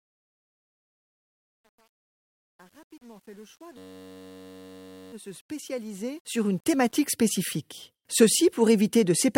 La Fondation Alpha Omega, quant à elle, a rapidement fait le choix de se spécialiser sur une thématique spécifique. Ceci pour éviter de